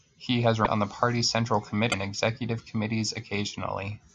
He has on the party's central committee and executive committees occasionally.